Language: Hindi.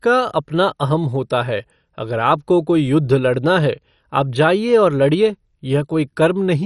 का अपना अहम् होता है अगर आपको कोई युद्ध लडना है, आप जाइये और लड़िए, यह कोई कर्म नहीं